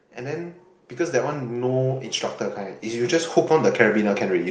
and then because that one no instructor kind is you just hook on the carabiner can already you